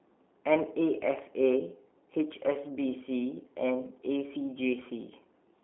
N A F A H S B C and A C J C